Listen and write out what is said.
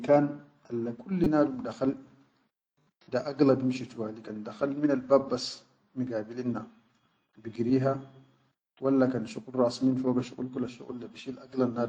bikan alla kulli nadum da agila bimshi tu wali kan da khal minnal babbas migabilin na fiha bigiri ha walla kan shuqul ras min foga shuqul shuqul bi shil agilan nadum